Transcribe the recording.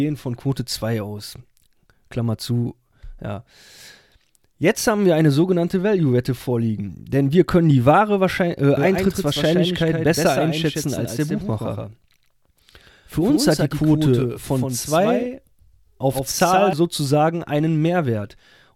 gehen von Quote 2 aus. Klammer zu, ja. Jetzt haben wir eine sogenannte Value-Wette vorliegen, denn wir können die wahre Wahrscheinlich äh, Eintrittswahrscheinlichkeit besser einschätzen als der Buchmacher. Für uns hat die Quote von 2 auf Zahl sozusagen einen Mehrwert.